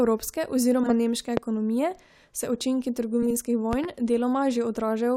evropske oziroma nemške ekonomije se učinki trgovinskih vojn deloma že odražajo